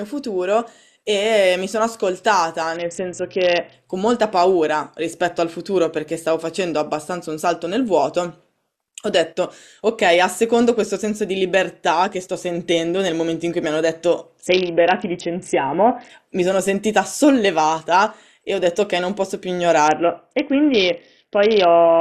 futuro e mi sono ascoltata, nel senso che con molta paura rispetto al futuro perché stavo facendo abbastanza un salto nel vuoto. Ho detto, ok, assecondo questo senso di libertà che sto sentendo nel momento in cui mi hanno detto sei libera, ti licenziamo, mi sono sentita sollevata e ho detto ok, non posso più ignorarlo. E quindi poi ho,